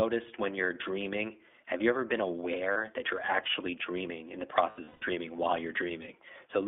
noticed when you're dreaming have you ever been aware that you're actually dreaming in the process of dreaming while you're dreaming? So,